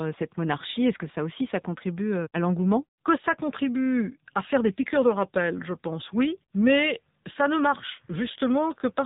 euh, cette monarchie Est-ce que ça aussi, ça contribue euh, à l'engouement Que ça contribue à faire des piqûres de rappel, je pense, oui, mais ça ne marche justement que parce